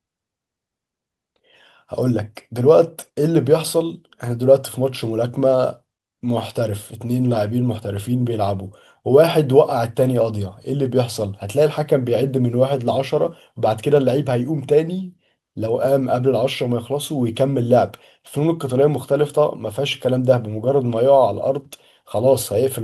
هقول لك دلوقتي ايه اللي بيحصل احنا دلوقتي في ماتش ملاكمة محترف اتنين لاعبين محترفين بيلعبوا وواحد وقع التاني قاضية ايه اللي بيحصل هتلاقي الحكم بيعد من واحد لعشرة وبعد كده اللعيب هيقوم تاني لو قام قبل العشرة ما يخلصوا ويكمل لعب الفنون القتالية مختلفة ما فيهاش الكلام ده بمجرد ما يقع على الأرض خلاص هيقفل